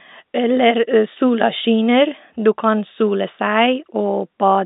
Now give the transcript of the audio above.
Eller sola skinner, du kan sole seg og bade